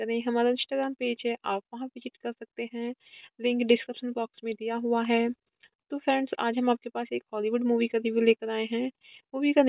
करें हमारा Instagram page है आप वहां विजिट कर सकते हैं लिंक डिस्क्रिप्शन बॉक्स में दिया हुआ है तो फ्रेंड्स आज हम आपके पास एक हॉलीवुड मूवी का रिव्यू लेकर आए हैं मूवी का